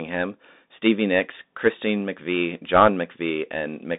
Buckingham, Stevie Nicks, Christine McVie, John McVie, and Mick